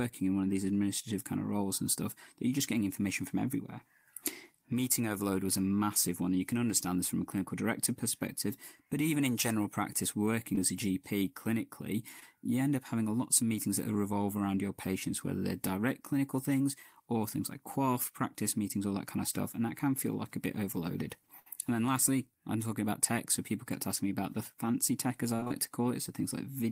working in one of these administrative kind of roles and stuff, that you're just getting information from everywhere. Meeting overload was a massive one, and you can understand this from a clinical director perspective, but even in general practice, working as a GP clinically, you end up having lots of meetings that revolve around your patients, whether they're direct clinical things or things like QOF practice meetings, all that kind of stuff, and that can feel like a bit overloaded. And then lastly, I'm talking about tech, so people kept asking me about the fancy tech, as I like to call it, so things like video